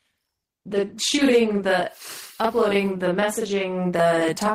the shooting, the uploading, the messaging, the talking